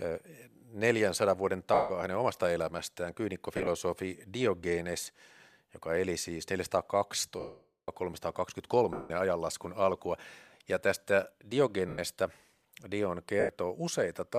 400 äh, vuoden takaa hänen omasta elämästään, kyynikkofilosofi Diogenes, joka eli siis ennen ajanlaskun alkua. Ja tästä Diogeneesta Dion kertoo useita